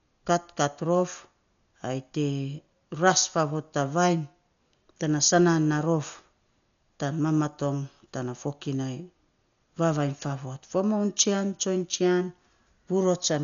kat kat rof, ai te mas faavot a vainy, tanaa sanaan a rof tanmamatong tana fokinai. Vavainy faavot, fo moun tsian, tsoiny tsian, vurots an